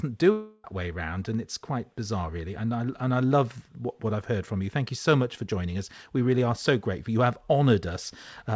do that way round, and it's quite bizarre, really. And I and I love what, what I've heard from you. Thank you so much for joining us. We really are so grateful. You have honoured us. Uh,